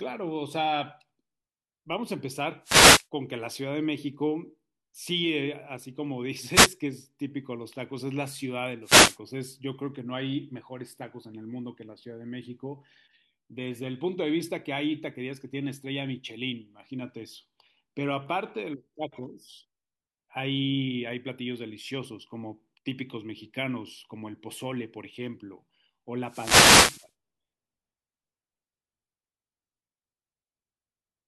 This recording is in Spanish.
claro, o sea, vamos a empezar con que la Ciudad de México, sí, eh, así como dices, que es típico de los tacos, es la ciudad de los tacos. Es, yo creo que no hay mejores tacos en el mundo que la Ciudad de México. desde el punto de vista que hay taquerías que tienen estrella Michelin, imagínate eso. Pero aparte de los tacos, hay, hay platillos deliciosos, como típicos mexicanos, como el pozole, por ejemplo, o la pancita.